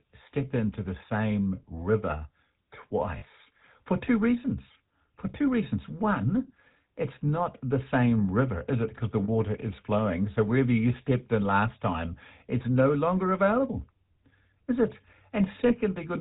step into the same river twice for two reasons. For two reasons. One, it's not the same river, is it? Because the water is flowing. So wherever you stepped in last time, it's no longer available, is it? And secondly, you're